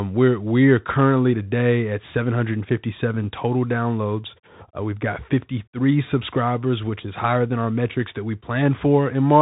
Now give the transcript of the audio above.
we're we are currently today at 757 total downloads. Uh, we've got 53 subscribers, which is higher than our metrics that we planned for in